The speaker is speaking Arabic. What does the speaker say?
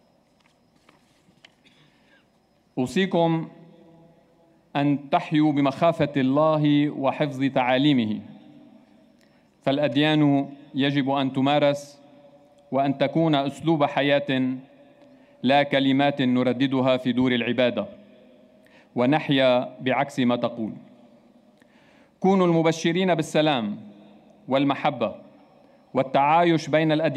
اوصيكم ان تحيوا بمخافه الله وحفظ تعاليمه فالاديان يجب ان تمارس وان تكون اسلوب حياه لا كلمات نرددها في دور العباده ونحيا بعكس ما تقول كونوا المبشرين بالسلام والمحبه والتعايش بين